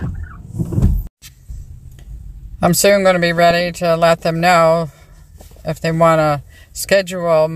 I'm soon going to be ready to let them know if they want to schedule